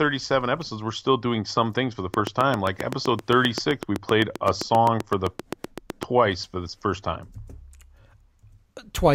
37 episodes, we're still doing some things for the first time. Like episode 36, we played a song for the twice for the first time twice